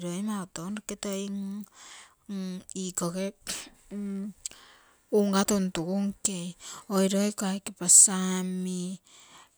loi mau tounoke toi ikoge unga tuntugu nkei, oiro iko aike pasa omi